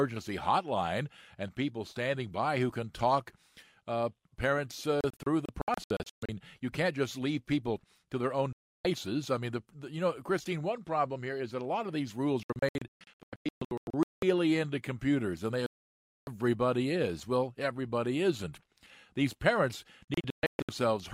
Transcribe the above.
emergency hotline and people standing by who can talk uh, parents uh, through the process. I mean, you can't just leave people to their own devices. I mean, the, the, you know, Christine, one problem here is that a lot of these rules are made by people who are really into computers, and they everybody is. Well, everybody isn't. These parents need to make themselves